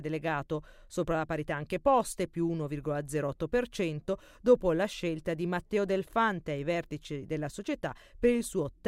delegato. Sopra la parità anche Poste, più 1,08%, dopo la scelta di Matteo Delfano Infante ai vertici della società per il suo